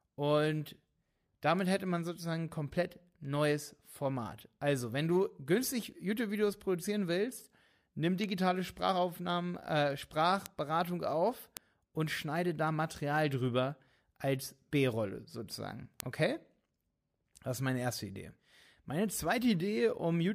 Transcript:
Und damit hätte man sozusagen ein komplett neues Format. Also, wenn du günstig YouTube-Videos produzieren willst, nimm digitale Sprachaufnahmen, äh, Sprachberatung auf und schneide da Material drüber als B-Rolle sozusagen. Okay? Das ist meine erste Idee. Meine zweite Idee, um